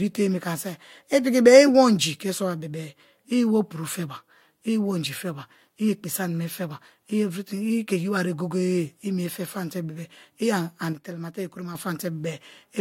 ire teye me ke ani soi. I piki be̱e̱m ilo onji ke so ba bebe-e i iwo opuro feba i iwo iinji feba i ekpe sani me feba i every thing i ke yenariye goye-goye e i mie fe famate bee i ani telema te ke kuroma fama te bebe-e i